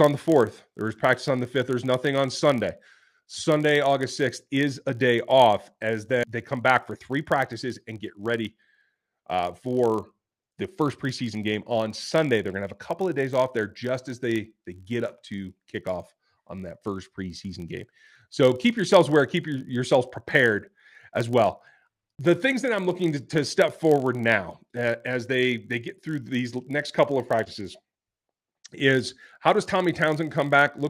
on the 4th, there is practice on the 5th, there's nothing on Sunday. Sunday, August 6th is a day off, as then they come back for three practices and get ready uh, for the first preseason game on Sunday. They're going to have a couple of days off there just as they, they get up to kickoff on that first preseason game. So keep yourselves aware, keep your, yourselves prepared as well. The things that I'm looking to, to step forward now uh, as they they get through these next couple of practices is how does Tommy Townsend come back? Looks